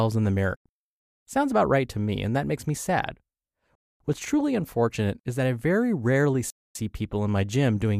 in the mirror. Sounds about right to me, and that makes me sad. What's truly unfortunate is that I very rarely see people in my gym doing